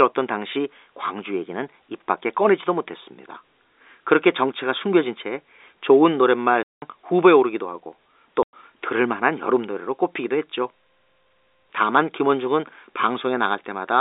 얻던 당시 광주 얘기는 입 밖에 꺼내지도 못했습니다. 그렇게 정체가 숨겨진 채 좋은 노랫말상 후보에 오르기도 하고 또 들을 만한 여름 노래로 꼽히기도 했죠. 다만 김원중은 방송에 나갈 때마다